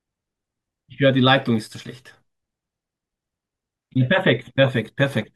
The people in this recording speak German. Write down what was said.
Ich höre, die Leitung ist zu schlecht. Ja, perfekt, perfekt, perfekt,